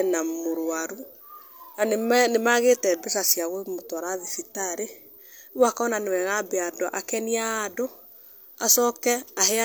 ena mũrwaru na nĩ magĩte mbeca cia kũmũtwara thibitarĩ, rĩu akona nĩ wega ambe akenie andũ acoke aheane